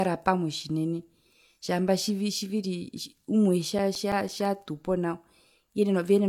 pamwe tjinene tjamba tji tji tjiviri umwe tjatja tjatu poo nao viyenena